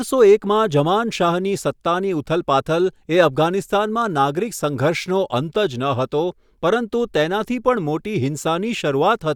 એકમાં ઝમાન શાહની સત્તાની ઉથલપાથલ એ અફઘાનિસ્તાનમાં નાગરિક સંઘર્ષનો અંત જ ન હતો, પરંતુ તેનાથી પણ મોટી હિંસાની શરૂઆત